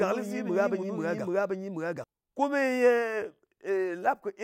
gàklɨsɨ, nyi mù nu, nyi mɨ gha ɓe nyi mɨ gha gàk. Kome ye, ey, lap kɨ